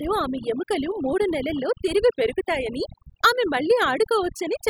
ఆమె ఎముకలు మూడు నెలల్లో తిరిగి పెరుగుతాయని, ఆమె మళ్ళీ అడుకోవచ్చని